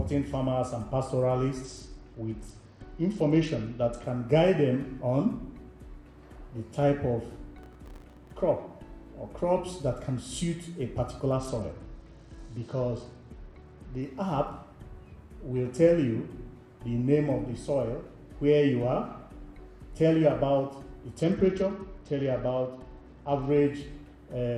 farmers and pastoralists with information that can guide them on the type of crop or crops that can suit a particular soil because the app will tell you the name of the soil, where you are, tell you about the temperature, tell you about average uh,